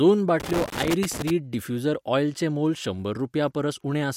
दोन बाटल्यो iris reed diffuser ऑयलचें मोल शंबर रुपयां परस उणें आसा?